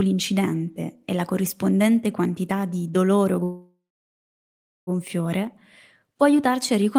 l'incidente e la corrispondente quantità di dolore o gonfiore può aiutarci a